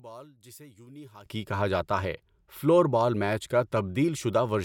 بال جسے unihockey کہا جاتا ہے فلور بال میچ کا تبدیل شدہ